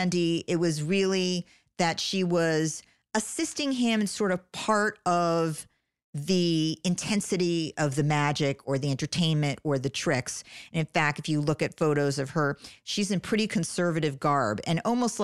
candy. It was really that she was assisting him and sort of part of the intensity of the magic or the entertainment or the tricks. And in fact, if you look at photos of her, she's in pretty conservative garb and almost